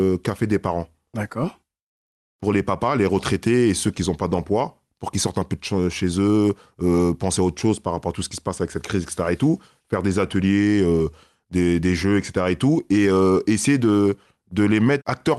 café des parents. D'accord. Pour les papas, les retraités et ceux qui n'ont pas d'emploi, pour qu'ils sortent un peu de chez eux, euh, penser à autre chose par rapport à tout ce qui se passe avec cette crise, etc. et tout. Faire des ateliers, des, des, jeux, etc. et tout. Et essayer de de les mettre acteurs